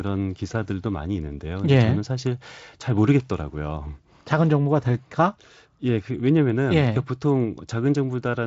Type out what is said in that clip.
그런 기사들도 많이 있는데요. 근데 예. 저는 사실 잘 모르겠더라고요. 작은 정부가 될까? 예, 그 왜냐면은 예. 그러니까 보통 작은 정부다라는